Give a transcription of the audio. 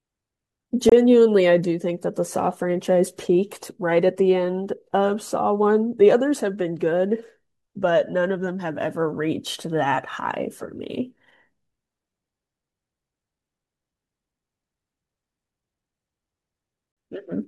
Genuinely, I do think that the Saw franchise peaked right at the end of Saw 1. The others have been good, but none of them have ever reached that high for me. Mhm.